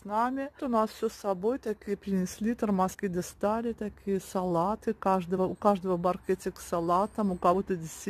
нами. у нас все с собой. Такие принесли, тормозки достали, такие салаты. Каждого, у каждого баркетик с салатом, у кого-то десерт.